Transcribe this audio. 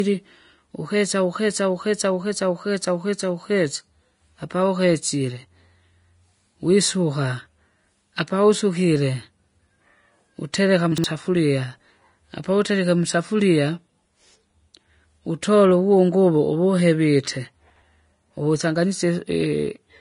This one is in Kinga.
ukisa ukisa ukisa ukisa ukisa ukisa ukisa, apaukisile wisuka, apausukile, utereka musafuria, apauterike musafuria, utole uvungu uvo uvuhevite, uvusanganisye i-